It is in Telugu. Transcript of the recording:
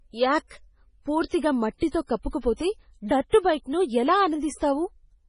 యాక్. పూర్తిగా మట్టితో కప్పుకుపోతే, డర్ట్ బైకింగ్ను ఎలా ఆనందిస్తావు?